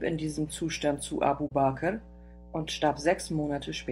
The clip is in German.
in diesem Zustand zu Abū Bakr und starb sechs Monate später.